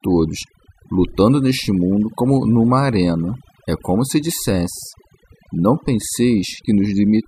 todos, lutando neste mundo como numa arena. É como se dissesse: Não penseis que nos